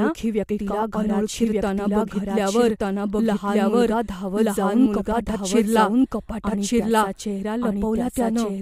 एका अनोळखी व्यक्तीला घरात शिरताना बघितल्यावर लहान मुलगा धावत जाऊन कपाटात शिरला, आणि त्याचा चेहरा